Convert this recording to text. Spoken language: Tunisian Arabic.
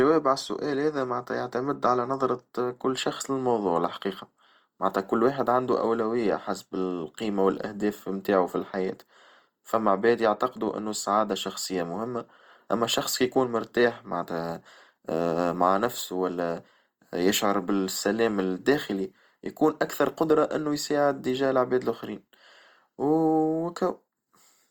جواب عالسؤال هذا معنتها يعتمد على نظرة كل شخص للموضوع الحقيقة معنتها كل واحد عندو أولوية حسب القيمة والأهداف متاعو في الحياة، فما عباد يعتقدو إنو السعادة الشخصية مهمة، أما شخص يكون مرتاح معناتها مع نفسه والا يشعر بالسلام الداخلي يكون أكثر قدرة إنه يساعد تجاه العباد الآخرين وكو.